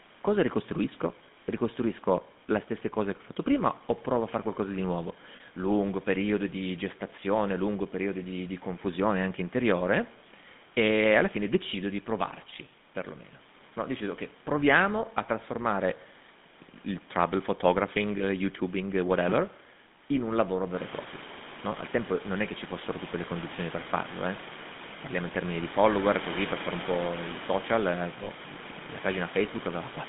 Cosa ricostruisco? Ricostruisco le stesse cose che ho fatto prima o provo a fare qualcosa di nuovo? Lungo periodo di gestazione, lungo periodo di, di confusione anche interiore e alla fine decido di provarci, perlomeno. No? Decido che proviamo a trasformare il travel photographing, youtubing, whatever, in un lavoro vero e proprio. No? Al tempo non è che ci fossero tutte le condizioni per farlo, eh? parliamo in termini di follower, così per fare un po' i social, eh, boh, mia pagina Facebook aveva